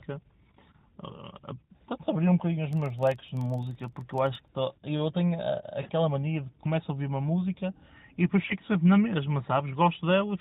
Pode abrir um bocadinho os meus leques de música, porque eu acho que tô- eu tenho a- aquela mania de que começo a ouvir uma música e depois fico sempre na mesma, sabes? Gosto dela e